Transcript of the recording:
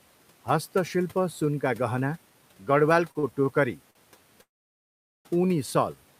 हस्तशिल्प सुनका गहना, गढवालको टोकरी, ऊनी सल,